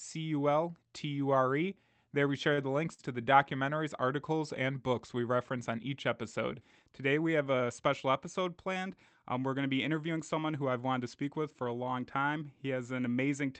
C U L T U R E. There we share the links to the documentaries, articles, and books we reference on each episode. Today we have a special episode planned. Um, we're going to be interviewing someone who I've wanted to speak with for a long time. He has an amazing